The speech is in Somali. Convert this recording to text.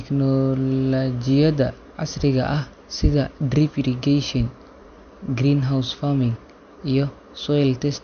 Teknoolajiyada casriga ah sida drip irrigation, greenhouse farming, iyo soil testing